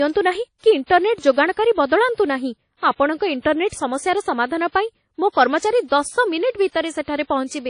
ନିଅନ୍ତୁ ନାହିଁ କି ଇଣ୍ଟର୍ନେଟ୍ ଯୋଗାଣକାରୀ ବଦଳାନ୍ତୁ ନାହିଁ, ଆପଣଙ୍କ ଇଣ୍ଟର୍ନେଟ୍ ସମସ୍ୟାର ସମାଧାନ ପାଇଁ ମୋ କର୍ମଚାରୀ ଦଶ ମିନିଟ ଭିତରେ ସେଠାରେ ପହଞ୍ଚିବେ।